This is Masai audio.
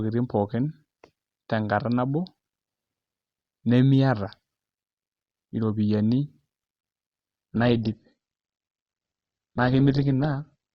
tokitin pookin tenkata nabo nemiata iropiyiani naidip naa kemitiki ina